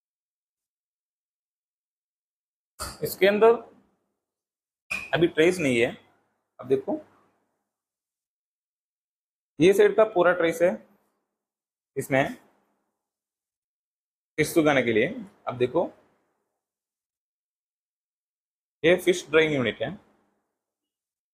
इसके अंदर अभी ट्रेस नहीं है अब देखो ये सेट का पूरा ट्रेस है इसमें फिश सुखाने के लिए अब देखो ये फिश ड्राइंग यूनिट है